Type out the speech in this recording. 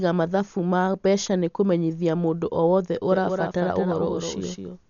mathabu ma mbeca nĩ kũmenyithia mũndũ o wothe ũrabatara ũhoro ũcio.